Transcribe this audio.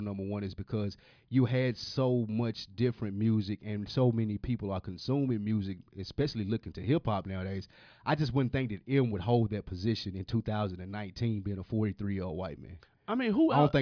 number one is because you had so much different music and so many people are consuming music especially looking to hip-hop nowadays i just wouldn't think that m would hold that position in 2019 being a 43 year old white man I mean, who? I don't uh, think